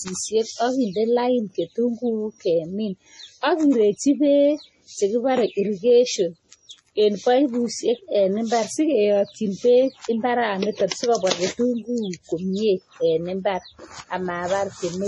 bereisisiek ak kinde lain kitunguuk lemon. Akirechi beek chekibore, irrigation en. paipusiek en imbaar. Sikoyotyiin been imbaranitok, sikobwa ketunguik komie en imbaar ama baar beek.